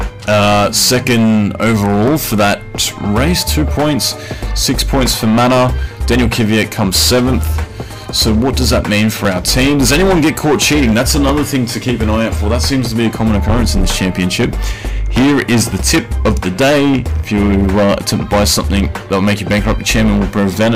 uh, second overall for that race. Two points, six points for Manor. Daniel Kvyat comes seventh. So what does that mean for our team? Does anyone get caught cheating? That's another thing to keep an eye out for. That seems to be a common occurrence in this championship. Here is the tip of the day. If you uh, attempt to buy something that will make you bankrupt, the chairman will prevent